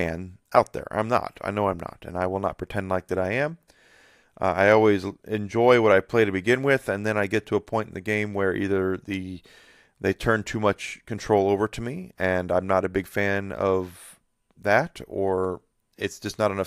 fan out there. I'm not. I know I'm not. And I will not pretend like that I am. Uh, I always enjoy what I play to begin with, and then I get to a point in the game where either the they turn too much control over to me, and I'm not a big fan of that, or it's just not enough